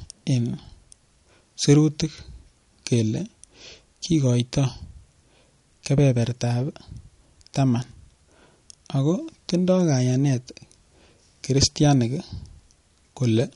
eng sirutik kele kikoito kebebertap taman ako tindoi kayanet kristianik kole